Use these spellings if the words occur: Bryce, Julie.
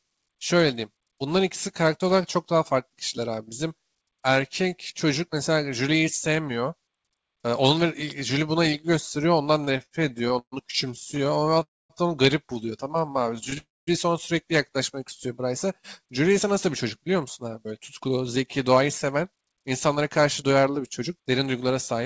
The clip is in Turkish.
Şöyle diyeyim. Bunların ikisi karakter olarak çok daha farklı kişiler abi. Bizim erkek çocuk mesela Julie'yi hiç sevmiyor. Ee, Onun ve Julie buna ilgi gösteriyor, ondan nefret ediyor, onu küçümsüyor, ama hatta onu garip buluyor tamam mı abi? Julie ise ona sürekli yaklaşmak istiyor Bryce'a. Julie ise nasıl bir çocuk biliyor musun abi? Böyle tutkulu, zeki, doğayı seven, insanlara karşı duyarlı bir çocuk, derin duygulara sahip.